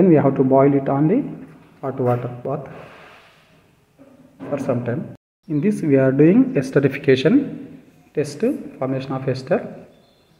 we have to boil it on the hot water bath for some time in this we are doing esterification test formation of ester